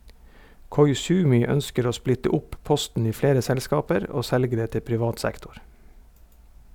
Koizumi ønsker å splitte opp posten i flere selskaper og selge det til privat sektor.